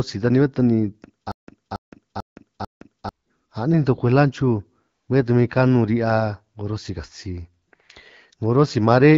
ro'si ta bé ni a'nín nej toj kwej lanchu bé ta min kanun ri'hia 'ngo rosi katsi 'ngo rosi mare,